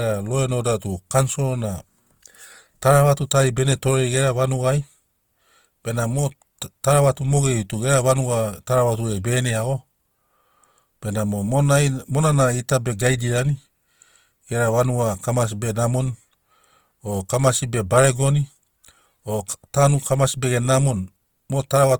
gera lo en oda tu kansoro na taravatu tari bene torero gera vanugai benamo mo ta taravatu mogeri tug era vanuga taravaturi ai begene iago benamo monai mona na gita be gaidirani gera vanuga kamasi be namoni o kamasi be baregoni o tanu kakamasi bege namoni mo taravatu